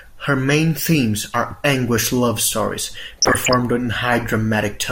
Her main themes are anguished love stories performed in high dramatic